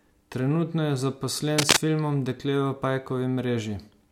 Trenutno je zaposlen s filmom Dekle v pajkovi mreži.